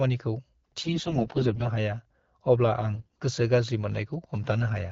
खामानिखौ थि समाव फोजोबनो हाया अब्ला आं गोसो गाज्रि मोन्नायखौ हमथानो हाया।